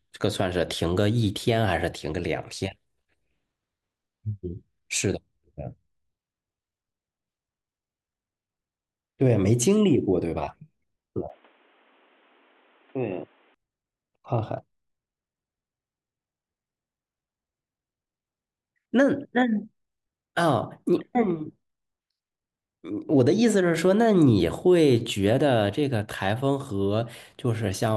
这个算是停个一天还是停个两天？嗯，是的，是的对，没经历过，对吧？对，看看。那那啊，你那我的意思是说，那你会觉得这个台风和就是像